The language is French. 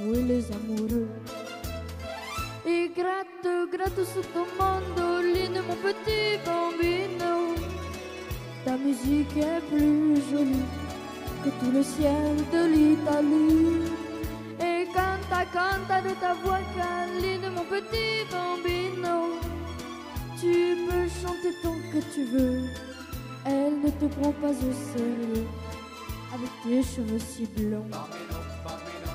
jouer les amoureux. Et gratte, gratte sous ton mandoline, mon petit bambino. Ta musique est plus jolie que tout le ciel de l'Italie. Et canta, canta de ta voix câline, mon petit bambino. Tu peux chanter tant que tu veux, elle ne te prend pas au sérieux. Avec tes cheveux si blancs,